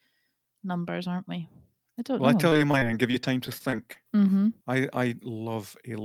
numbers, aren't we? I don't. Well, know. I tell you mine and give you time to think. Mm-hmm. I I love a